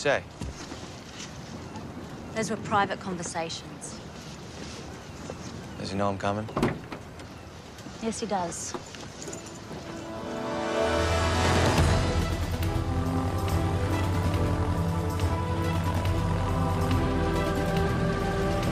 say? Those were private conversations. Does he know I'm coming? Yes, he does.